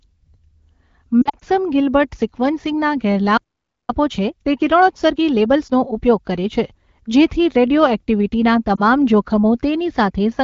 Maxam Gilbert સિક્વન્સીંગના ગેરલાભો છે તે કિરણોત્સર્ગી લેબલ્સનો ઉપયોગ કરે છે, જેથી રેડિયોઍક્ટિવિટીના તમામ જોખમો તેની સાથે